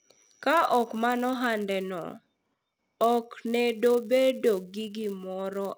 ka ok mana ohande no, ok ne dobedo gi gimoro